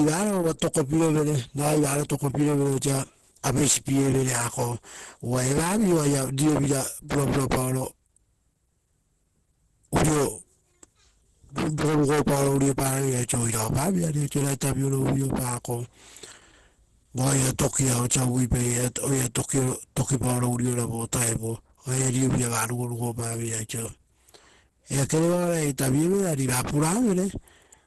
vivaro tokopiro vere, ragai varo tokopiro vere osa apeisi pie vere aako, uva eva vi oaia rirovira vuravura paoro urio, rugorugo paoro urio. Para veira oiso, oirapavira ari oiso ragai tavioro uriopa aako. Vaoia toki osa uvuipai oira toki oro, tokipaoro uriora vo vutao oaia rirovira va rugurugo paivera oiso, eakere vao oare ragai taviereve ari va puravere.